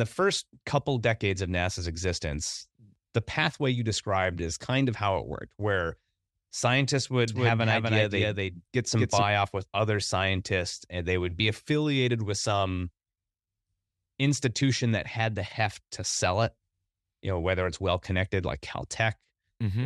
the first couple decades of NASA's existence, the pathway you described is kind of how it worked, where scientists would have an idea, they'd get some buy off with other scientists, and they would be affiliated with some institution that had the heft to sell it, you know, whether it's well connected like Caltech. Mm-hmm.